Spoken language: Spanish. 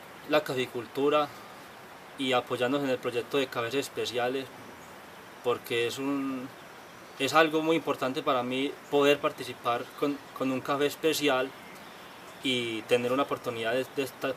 la caficultura y apoyarnos en el proyecto de cafés especiales porque es un, es algo muy importante para mí poder participar con, un café especial y tener una oportunidad de, estar